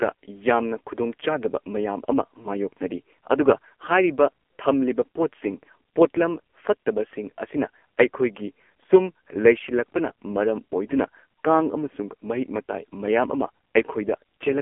ꯌꯥꯝꯅ ꯈꯨꯗꯣꯡꯆꯥꯗꯕ ꯃꯌꯥꯝ ꯑꯃ ꯃꯥꯏꯌꯣꯛꯅꯔꯤ ꯑꯗꯨꯒ ꯍꯥꯏꯔꯤꯕ ꯊꯝꯂꯤꯕ ꯄꯣꯠꯁꯤꯡ ꯄꯣꯠꯂꯝ ꯐꯠꯇꯕꯁꯤꯡ ꯑꯁꯤꯅ ꯑꯩꯈꯣꯏꯒꯤ ꯁꯨꯝ ꯂꯩꯁꯤꯜꯂꯛꯄꯅ ꯃꯔꯝ ꯑꯣꯏꯗꯨꯅ ꯀꯥꯡ ꯑꯃꯁꯨꯡ ꯃꯍꯤꯛ ꯃꯇꯥꯏ ꯃꯌꯥꯝ ꯑꯃ ꯑꯩꯈꯣꯏꯗ ꯆꯦꯜꯂꯛꯄ